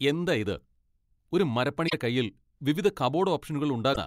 എന്താ ഇത് ? ഒരു മരപ്പണിക്കാരന്റെ കൈയിൽ വിവിധ കബോഡ് ഓപ്ഷനുകൾ ഉണ്ടാകുമെന്നാ